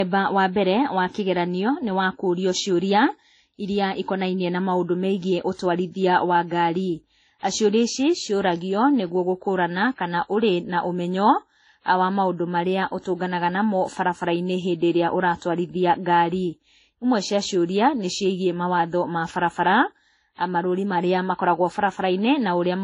wa mbere wa kĩgeranio nĩ wa kũũrio ciũria iria ikonainie na maũndũ meigiĩ ũtwarithia wa ngari. Ciũria ici ciũragio nĩgwo gũkũrana kana ũrĩ na ũmenyo wa maũndũ marĩa ũtũnganaga namo barabara-inĩ hĩndĩ ĩrĩa ũratwarithia ngari. Imwe cia ciũria nĩ ciigiĩ mawatho ma barabara, marũri marĩa makoragwo barabara-inĩ na ũrĩa